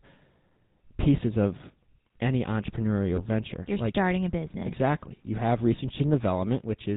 pieces of any entrepreneurial venture. You're like, starting a business. Exactly. You have research and development, which